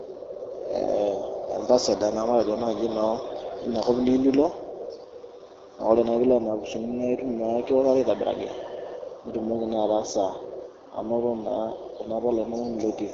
nitum embassador leina kop niyieu Niko nitum nkardasini enakop niyieu